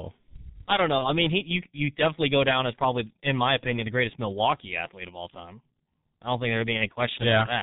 I don't know. I mean, he you you definitely go down as probably, in my opinion, the greatest Milwaukee athlete of all time. I don't think there'd be question yeah, about